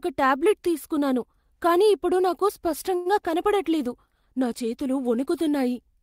Tablet తీస్కున్నాను కానీ ఇప్పుడు నాకు స్పష్టంగా కనపడట్లేదు, నా చేతులు వణుకుతున్నాయి.